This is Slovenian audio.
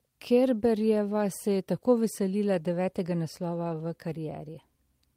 Kerberjeva se je tako veselila devetega naslova v karieri.